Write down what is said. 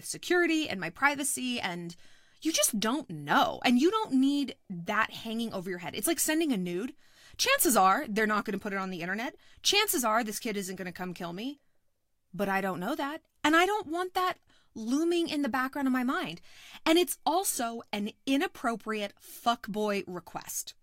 security and my privacy, and you just don't know. And you don't need that hanging over your head. It's like sending a nude. Chances are they're not going to put it on the internet. Chances are this kid isn't going to come kill me. But I don't know that. And I don't want that looming in the background of my mind. And it's also an inappropriate fuckboy request.